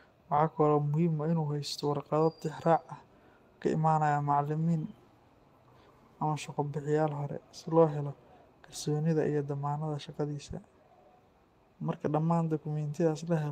Waxaa kale oo muhiim ah inuu haysto warqado tixraac ah oo ka imanaya macallimiin ama shaqo-bixiyayaal hore, si loo helo kalsoonida iyo dammaanadda shaqadiisa. Marka dhammaan dokumentiyadaas la